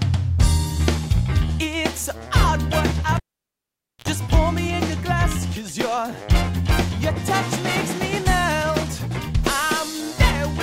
just pour me in glass, cause you're,